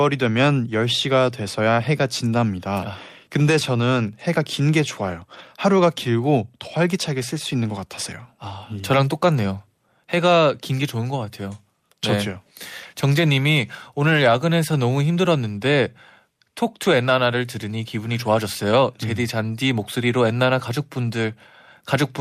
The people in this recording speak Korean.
6월이 되면 10시가 돼서야 해가 진답니다. 아. 근데 저는 해가 긴 게 좋아요. 하루가 길고 더 활기차게 쓸 수 있는 것 같아서요. 아, 예. 저랑 똑같네요. 해가 긴 게 좋은 것 같아요. 네. 좋죠. 정재님이 오늘 야근해서 너무 힘들었는데 톡투 엔나나를 들으니 기분이 좋아졌어요. 음. 제디 잔디 목소리로 엔나나 가족분들 가족분들